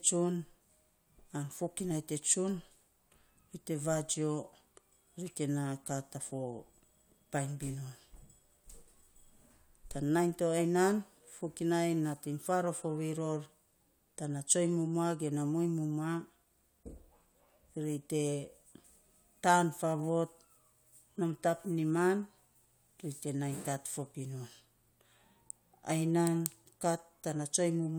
tsun, a fokinai te tsun, ri te vajio, ri te na kat a fo painy binun. Tan nainy to aya nan fokinai nating faarof ovei ror tana tsoiny mumua ge na muiny mumua ri te taan faavot nom tap niman, ri te nai bat fo binun. Ai nan kat tana tsoiny mumua